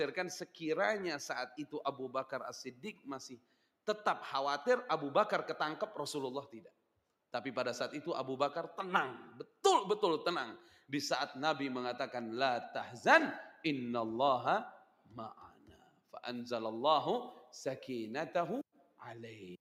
sekiranya saat itu Abu Bakar As-Siddiq masih tetap khawatir Abu Bakar ketangkep Rasulullah tidak. Tapi pada saat itu Abu Bakar tenang, betul betul tenang di saat Nabi mengatakan la tahzan innallaha ma'ana fa anzalallahu sakinatahu alaihi